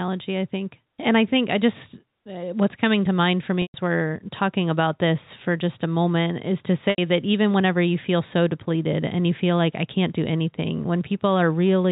analogy, I think. And I think I just uh, what's coming to mind for me as we're talking about this for just a moment is to say that even whenever you feel so depleted and you feel like I can't do anything, when people are really